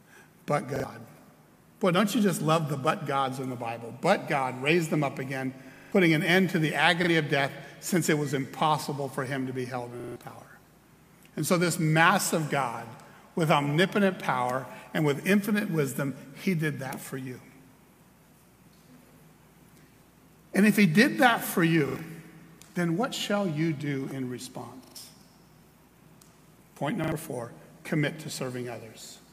But God. Boy, don't you just love the but gods in the Bible? But God raised them up again putting an end to the agony of death since it was impossible for him to be held in his power. And so, this massive God with omnipotent power and with infinite wisdom, he did that for you. And if he did that for you, then what shall you do in response? Point number four commit to serving others.